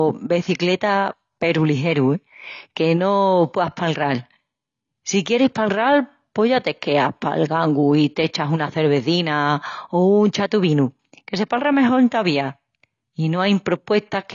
becicleta peru ligeru, que no pueas palral. Si quieris palral pos ya queas pal gangu i t'echas una cervezina o un chatu vinu, que se palra mejol entovía. I no ain propuestas